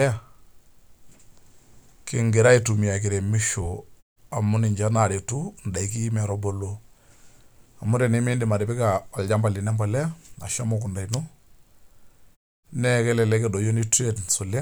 kigira aitumia kiremisho amu ninche naretu idaiki metubulu. Amu tenimidim atipika olchamba lino empolea, ashu emukunda ino, nekelelek edoyio nutrients oleng,